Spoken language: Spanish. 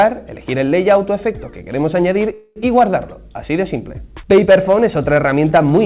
cargar, elegir el layout o efecto que queremos añadir y guardarlo, así de simple. Paperphone es otra herramienta muy